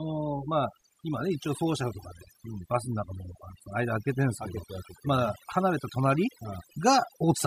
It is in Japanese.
まあ今ね一応ソーシャルとかで、うん、バスの中もあその間開けてるんですけどまだ離れた隣が大津さ